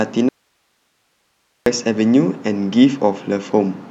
Pelatina West Avenue and Gift of Love Home